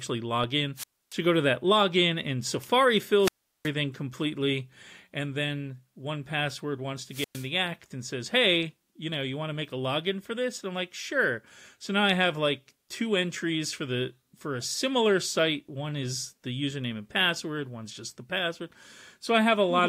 actually log in so go to that login and safari fills everything completely and then 1Password wants to the act and says hey you know, you want to make a login for this? And I'm like, sure. So now I have like two entries for the for a similar site. One is the username and password, one's just the password. So I have a lot